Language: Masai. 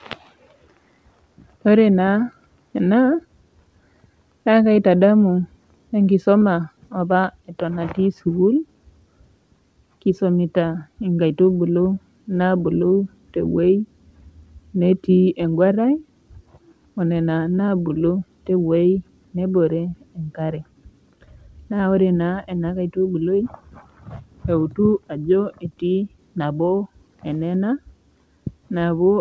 Ore naa ena naa kaitadamu enkisuma apa eton atii sukuul kisumita inkaitubulu naabulu tewueji netii enguarai onena naabulu tewueji nebore enkare naa ore taa ena kaitubului eutu ajo etii nabo enena naapuo